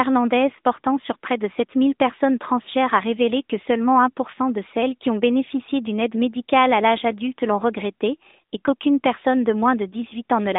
néerlandaise portant sur près de 7000 personnes transgères a révélé que seulement 1% de celles qui ont bénéficié d'une aide médicale à l'âge adulte l'ont regretté, et qu'aucune personne de moins de 18 ans ne l'a